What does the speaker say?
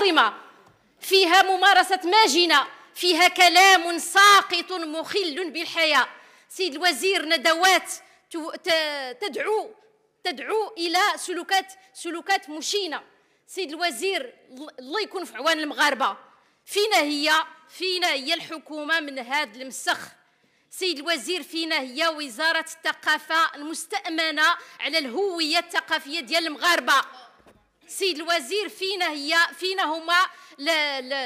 فيها ممارسة ماجنة فيها كلام ساقط مخل بالحياة سيد الوزير ندوات تدعو تدعو إلى سلوكات سلوكات مشينة سيد الوزير الله يكون في عوان المغاربه فينا هي فينا هي الحكومه من هذا المسخ سيد الوزير فينا هي وزاره الثقافه المستامنه على الهويه الثقافيه ديال المغاربه سيد الوزير فينا هي فينا هما